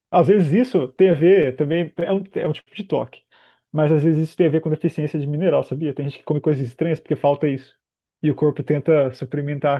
Às vezes isso tem a ver também, é um, é um tipo de toque, mas às vezes isso tem a ver com deficiência de mineral, sabia? Tem gente que come coisas estranhas porque falta isso. E o corpo tenta suplementar